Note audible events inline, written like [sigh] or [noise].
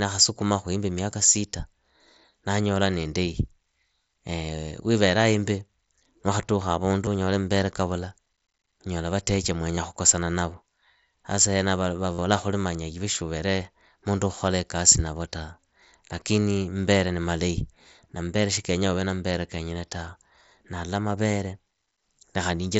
ndaakhasukumakhu karipu myaka sita ndaanyola niindahi. [hesitation] wiivelaa imbi, nuwakhatukha avundu unyole mbele kavula, unyola vatecha mwenyaa khukosana navo. Sasa awenaho vavola iwe shiuvere mundu wa khola ikasi navo tawe. Lakini mbele ni malahi. Na mbele shi kenyaa uve na mbele keenyene tawe, ndaala mavere, lekha ndiinjile